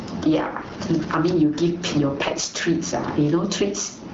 yeah I mean you give your pets treats you know treats